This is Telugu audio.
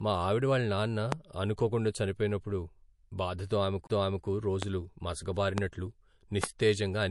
మా ఆవిడవాళ్ళ నాన్న అనుకోకుండా చనిపోయినప్పుడు బాధతో ఆమెకు రోజులు మసకబారినట్లు నిస్తేజంగా